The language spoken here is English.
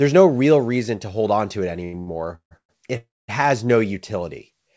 There's no real reason to hold on to it anymore. It has no utility,